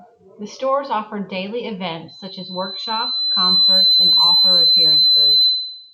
The stores offered daily events such as workshops, concerts, and author appearances.